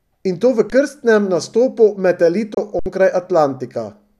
In to v krstnem nastopu med elito onkraj Atlantika!